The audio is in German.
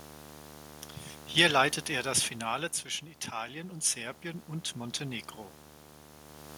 Hier leitete er das Finale zwischen Italien und Serbien und Montenegro.